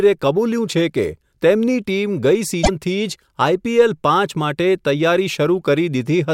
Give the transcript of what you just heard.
કબૂલ્યું છે કે, તેમની ટીમ ગઈ સીઝનથી જ, આઈપીએલ પાંચ માટે, તૈયારી શરુ કરી દીધી